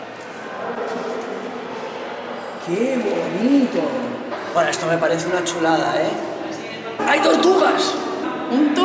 ¡Qué bonito! Bueno, esto me parece una chulada, ¿eh? ¡Hay tortugas! Un